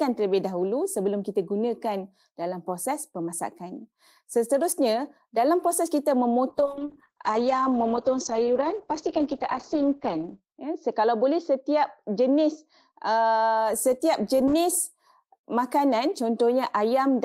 terlebih dahulu sebelum kita gunakan dalam proses pemasakan. Seterusnya, dalam proses kita memotong ayam, memotong sayuran, pastikan kita asingkan. Ya, kalau boleh setiap jenis uh, setiap jenis makanan contohnya ayam